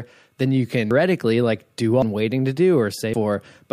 then you can theoretically like do all been waiting to do or saving for.